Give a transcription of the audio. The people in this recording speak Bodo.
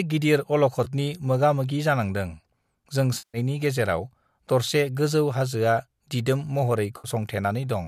गिदिर अलखतनि मोगामोगि जानांदों जों सानैनि गेजेराउ दरसे गोजौ हाजोआ दिदोम महरै गसं थेनानै दं